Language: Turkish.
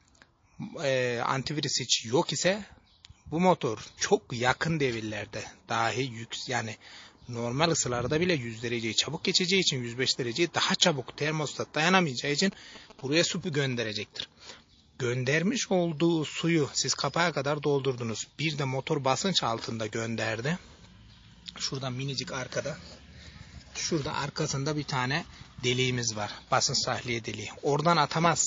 E, antifriz hiç yok ise bu motor çok yakın devirlerde dahi yüks, yani normal ısılarda bile 100 dereceyi çabuk geçeceği için 105 dereceyi daha çabuk termostat dayanamayacağı için buraya süpü gönderecektir. Göndermiş olduğu suyu siz kapağa kadar doldurdunuz. Bir de motor basınç altında gönderdi. Şurada minicik arkada. Şurada arkasında bir tane deliğimiz var. Basınç sahliye deliği. Oradan atamazsa,